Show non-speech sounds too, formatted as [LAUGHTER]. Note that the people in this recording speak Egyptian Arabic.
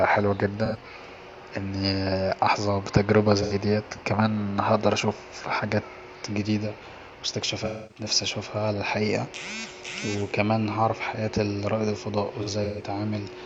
حلوة جدا أن [HESITATION] أحظى بتجربة زي ديت كمان هقدر اشوف حاجات جديدة واستكشافات نفسي اشوفها على الحقيقة وكمان هعرف حياة رائد الفضاء وازاي بيتعامل